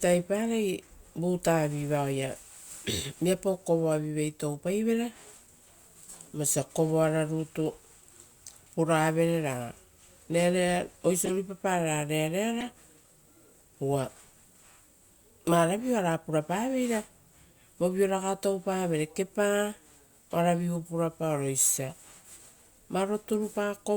tavitaviparai, vutavi vao oaia viapau kovoavivai toupaivere, vosa kovoara rutu puravere ra oisio ruipapara ra reareara, uva varavio oara purapaveira, vovioraga toupavere keepa oaravivu purapaoro oisio osia aue, varo turupa